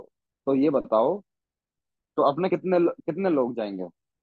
तो ये बताओ तो अपने कितने कितने लोग जाएंगे